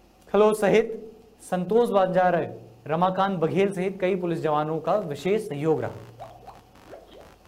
खलो सहित संतोष बाजार रमाकांत बघेल सहित कई पुलिस जवानों का विशेष सहयोग रहा